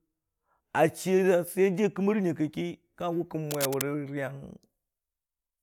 a chii a seiya jii a kəmər nyəng kə ki, kə hangʊ kə mwe wʊri riiyang,